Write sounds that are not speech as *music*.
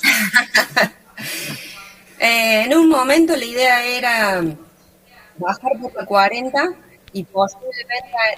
*laughs* Eh, en un momento la idea era bajar por la 40 y posiblemente